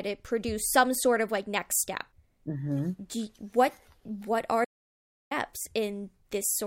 it produced, some sort of like next step. Mm-hmm. You, what what are steps in this sort